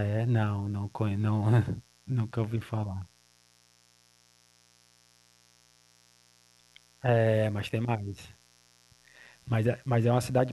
é? Não, não conhe- não, nunca ouvi falar. É, mas tem mais. Mas é, mas é uma cidade